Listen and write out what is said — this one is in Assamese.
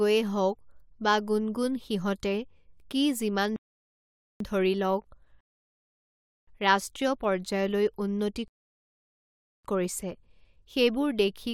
গগৈয়ে হওঁক বা গুণগুণ সিহঁতে কি যিমান ধৰি লওঁক ৰাষ্ট্ৰীয় পৰ্যায়লৈ উন্নতি কৰিছে সেইবোৰ দেখি